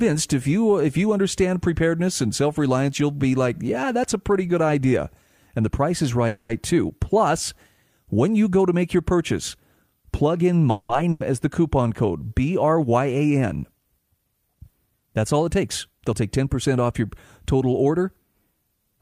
convinced if you if you understand preparedness and self-reliance, you'll be like, "Yeah, that's a pretty good idea." And the price is right too. Plus, when you go to make your purchase, plug in my as the coupon code, B R Y A N. That's all it takes. They'll take 10% off your total order.